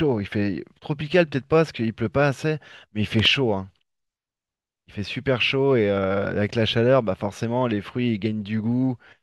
chaud, il fait tropical peut-être pas parce qu'il pleut pas assez, mais il fait chaud. hein. Il fait super chaud et euh, avec la chaleur, bah forcément, les fruits, ils gagnent du goût,